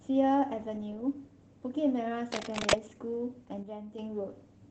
Fir Avenue Bukit Merah Secondary School and Genting Road